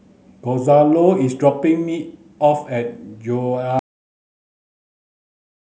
Gonzalo is dropping me off at